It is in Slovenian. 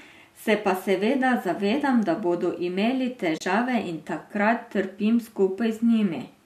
Se pa seveda zavedam, da bodo imeli težave, in takrat trpim skupaj z njimi.